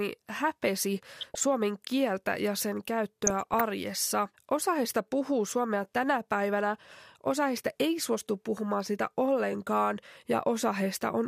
niin häpesi suomen kieltä ja sen käyttöä arjessa. Osa heistä puhuu suomea tänä päivänä, osa heistä ei suostu puhumaan sitä ollenkaan ja osa heistä on